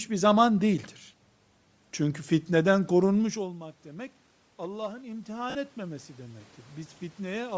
bir zaman değildir. Çünkü fitneden korunmuş olmak demek Allah'ın imtihan etmemesi demektir. Biz fitneye